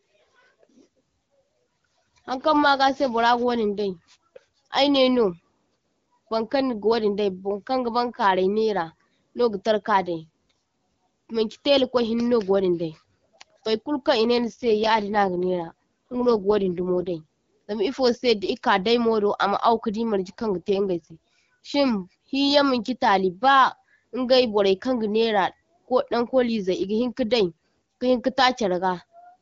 toh – toh Haŋkaŋ magase bora ga wadin dai ai neno bonkaŋ gawadin dai, baŋkaŋga baŋkarai nera noga tarkadai, maŋchi tela kwai hinne no ga wadin dai, baikulkan inenise yadin naga nera ingano ga wadindumo dai, zam ifose di ika daimodo ama au kadi marjekan gate ingaise. Shin hiyan maŋchi tali ba ingai borai kaŋgaŋera ko daŋ kolizai igihinka dai kahinka ta charga